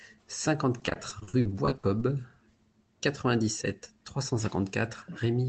cinquante-quatre rue Bois Kobe, quatre-vingt-dix-sept, trois cent cinquante-quatre,